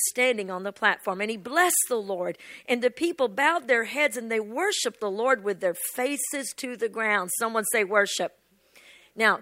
standing on the platform and he blessed the Lord. And the people bowed their heads and they worshiped the Lord with their faces to the ground. Someone say, Worship. Now,